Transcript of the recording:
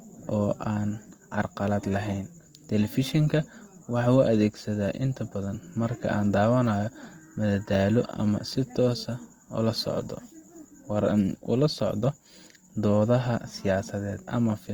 oo aan carqalad lahayn. Telefishinka waxaan u adeegsadaa inta badan marka aan doonayo madadaalo ama si toos ah ula socodka wararka. Wuxuu ii yahay il dheeri ah oo aan mararka qaar ka daawado dhacdooyin waaweyn sida ciyaaraha, doodaha siyaasadeed, ama